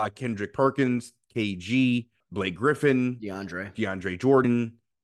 Kendrick Perkins, KG, Blake Griffin, DeAndre, DeAndre Jordan,